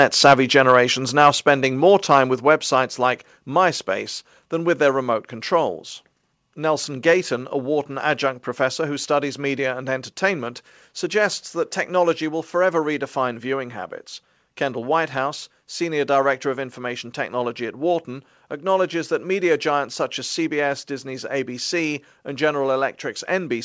savvy generations now spending more time with websites like MySpace than with their remote controls. Nelson Gayton, a Wharton adjunct professor who studies media and entertainment, suggests that technology will forever redefine viewing habits. Kendall Whitehouse, Senior Director of Information Technology at Wharton, acknowledges that media giants such as CBS, Disney's ABC, and General Electric's NBC